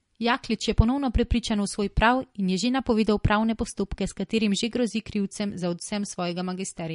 Jaklič je ponovno prepričan v svoj prav in je že napovedal pravne postopke s katerimi že grozi krivcem za odvzem svojega magisterija.